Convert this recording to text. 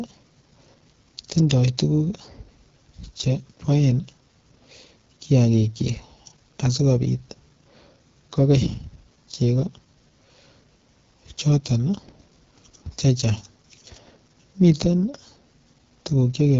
tindoi tukuk cheboen kiakik chi asikobit kokey cheko choton che chang miten tukuk